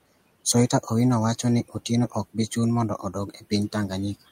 Soita Owino wacho ni Otieno ok bi chun mondo odok e piny Tanganyika.